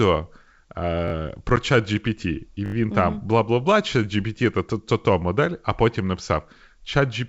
відео а, е, про чат GPT. І він там mm-hmm. бла бла бла, чат GPT то, то то, то модель, а потім написав: чат